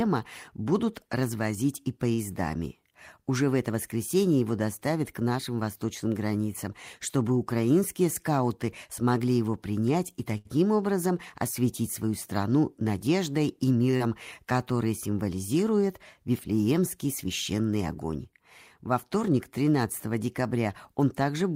будут развозить и поездами. Уже в это воскресенье его доставят к нашим восточным границам, чтобы украинские скауты смогли его принять и таким образом осветить свою страну надеждой и миром, которые символизирует Вифлеемский священный огонь. Во вторник, 13 декабря, он также